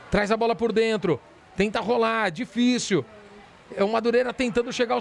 Traz a bola por dentro. Tenta rolar. Difícil. É o Madureira tentando chegar ao